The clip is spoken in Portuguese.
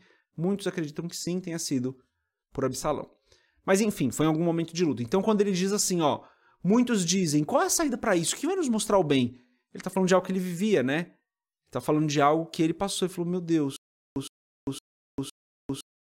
Muitos acreditam que sim, tenha sido por Absalão. Mas enfim, foi em algum momento de luta. Então, quando ele diz assim, ó, muitos dizem, qual é a saída para isso? O que vai nos mostrar o bem? Ele está falando de algo que ele vivia, né? Tá falando de algo que ele passou. Ele falou: Meu Deus,